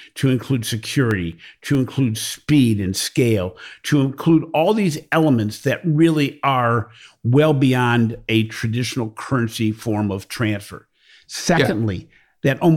to include security, to include speed and scale, to include all these elements that really are well beyond a traditional currency form of transfer. Secondly, yeah. that